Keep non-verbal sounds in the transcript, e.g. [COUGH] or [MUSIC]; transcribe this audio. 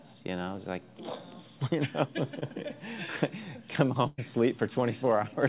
you know. I was like, [LAUGHS] you know, [LAUGHS] come home and sleep for 24